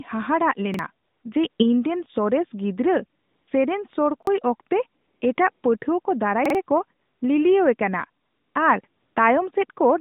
ᱦᱟᱦᱟᱲᱟᱜ ᱞᱮᱱᱟ ᱡᱮ ᱤᱧᱨᱮᱱ ᱥᱚᱨᱮᱥ ᱜᱤᱫᱽᱨᱟᱹ ᱥᱮᱨᱮᱧ ᱥᱚᱲᱠᱚᱭ ᱚᱠᱛᱮ ᱮᱴᱟᱜ ᱯᱟᱹᱴᱷᱩᱣᱟ ᱠᱚ ᱫᱟᱨᱟᱭ ᱛᱮᱠᱚ ᱞᱤᱞᱤᱭᱟᱹᱣᱮ ᱠᱟᱱᱟ ᱟᱨ ᱛᱟᱭᱚᱱᱚᱢ ᱥᱮᱫ ᱠᱚ